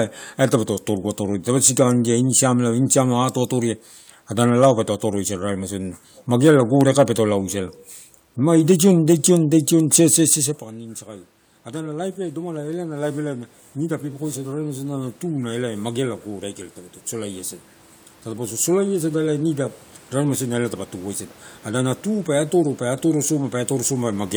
elai dupoto totoru atorodia, dapa siganidia nini iam, atoatoria, adana lao peto atoroisala raremai sodina, magealai gore aikai peto lauasala. Ma ida tioni, ida tioni se, se, se, se, paka nini sakaia, ada laipia, domala nida pepekosada, nalo tu elae magealala gore aika dapoto solaida salada, nida raremainsodina tu pe atoroi pe atorosoma pe